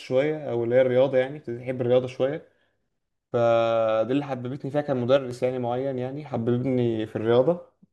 شويه او اللي هي الرياضه يعني ابتديت احب الرياضه شويه فدي اللي حببتني فيها كان مدرس يعني معين يعني حببني في الرياضة